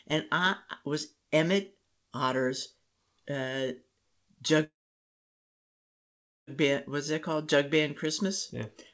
And I was Emmett Otter's, uh, jug band, what's that called? Jug band Christmas. Yeah.